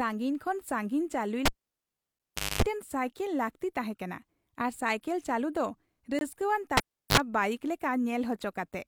ᱥᱟᱝᱜᱤᱧ ᱠᱷᱚᱱ ᱥᱟᱝᱜᱤᱧ ᱪᱟᱹᱞᱩᱭ ᱢᱤᱫᱴᱟᱝ ᱥᱟᱭᱠᱮᱞ ᱞᱟᱹᱠᱛᱤ ᱛᱟᱦᱮᱸ ᱠᱟᱱᱟ ᱟᱨ ᱥᱟᱭᱠᱮᱞ ᱪᱟᱹᱞᱩ ᱫᱚ ᱨᱟᱹᱥᱠᱟᱹᱣᱟᱱ ᱵᱟᱭᱤᱠ ᱞᱮᱠᱟ ᱧᱮᱞ ᱦᱚᱪᱚ ᱠᱟᱛᱮ ᱾